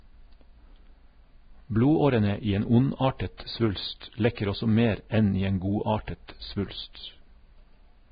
Blodårene i en ondartet svulst lekker også mer enn i en godartet svulst.